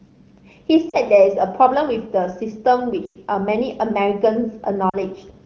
he said there is a problem with the system which many Americans acknowledged